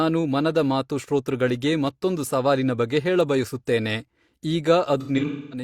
ನಾನು ಮನದ ಮಾತು ಶ್ರೋತೃಳಿಗೆ ಮತ್ತೊಂದು ಸವಾಲಿನ ಬಗ್ಗೆ ಹೇಳಬಯಸುತ್ತೇನೆ, ಈಗ ಅದು ನಿರ್ಮೂಲನೆಯ